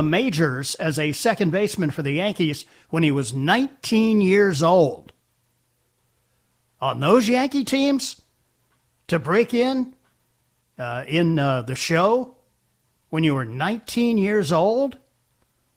majors as a second baseman for the Yankees when he was 19 years old. On those Yankee teams, to break in uh, in uh, the show when you were 19 years old